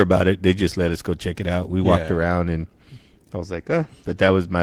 about it. They just let us go check it out. We walked around and I was like, uh, but that was my